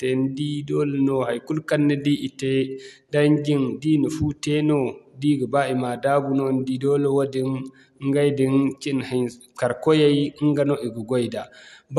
te ni di doole no haikulu kaŋ ni di i te danjin di na fu te no, i ga ba i ma daabu no ni di doole wadin ɲgay din cina kar-kwayay ɲga no i ga goy da.